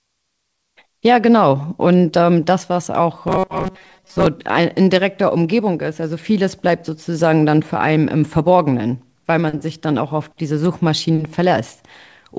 Ja, genau. Und ähm, das, was auch äh, so ein, in direkter Umgebung ist, also vieles bleibt sozusagen dann für einen im Verborgenen, weil man sich dann auch auf diese Suchmaschinen verlässt.